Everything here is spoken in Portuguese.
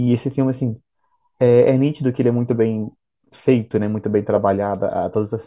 esse filme assim, é, é nítido que ele é muito bem feito, né? Muito bem trabalhado, a, todas as